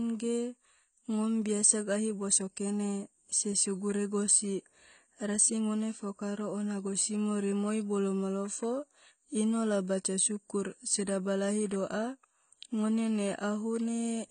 ge ngom biasa gahi boso kene sesugure gosi, rasi ngone fokaro ona gosi moi rimoi bolo malofo ino la baca syukur sedaba lahi do'a ngone ne ahu ne